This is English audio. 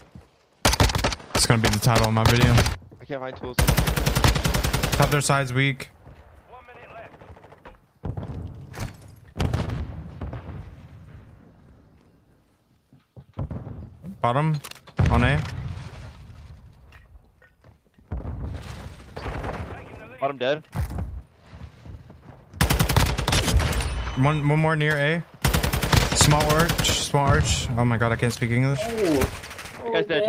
It's gonna be the title of my video. I can't find tools. Top their sides weak. One minute left. Bottom on A. Bottom dead. One one more near A. Small arch, small arch. Oh my god, I can't speak English. Oh, guy's dead,